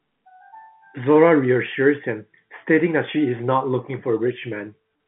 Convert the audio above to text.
Zora reassures him, stating that she is not looking for a rich man.